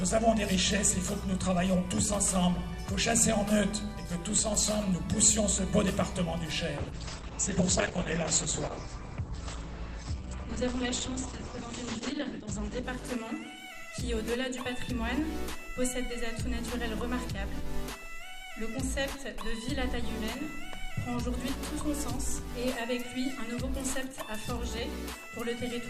Nous avons des richesses, il faut que nous travaillions tous ensemble, faut chasser en meute et que tous ensemble nous poussions ce beau département du Cher. C'est pour ça qu'on est là ce soir. Nous avons la chance d'être dans une ville, dans un département qui, au-delà du patrimoine, possède des atouts naturels remarquables. Le concept de ville à taille humaine prend aujourd'hui tout son sens et avec lui un nouveau concept à forger pour le territoire